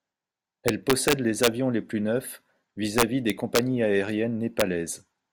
Elle possède les avions les plus neufs, vis-à-vis des compagnies aériennes népalaises.